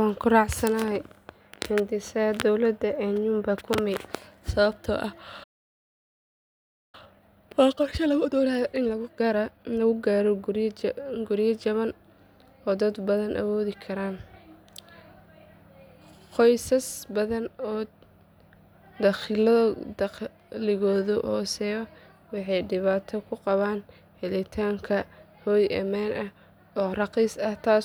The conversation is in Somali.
waxaan ku raacsanahay hindisaha dowladda ee nyumba kumi sababtoo ah waa qorshe lagu doonayo in lagu gaaro guryo jaban oo dad badan awoodi karaan. Qoysas badan oo dakhligoodu hooseeyo waxay dhibaato ku qabaan helitaanka hoy ammaan ah oo raqiis ah taasoo